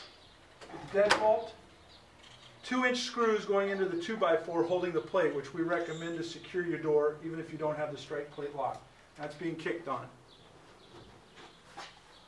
with deadbolt. Two inch screws going into the 2x4 holding the plate, which we recommend to secure your door even if you don't have the strike plate lock. That's being kicked on.